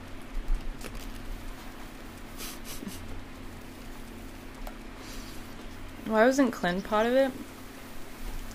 Why wasn't Clint part of it?